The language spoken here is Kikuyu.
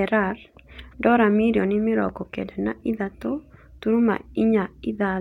Federer ndora mirioni mĩrongo kenda na ithatũ turuma inya